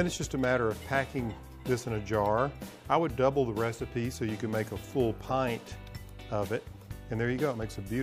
it's just a matter of packing this in a jar I would double the recipe so you can make a full pint of it. And there you go, it makes a beautiful